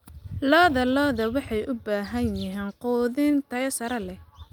Lo'da lo'da waxay u baahan yihiin quudin tayo sare leh.